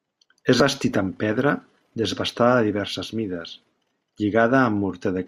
És bastit amb pedra desbastada de diverses mides, lligada amb morter de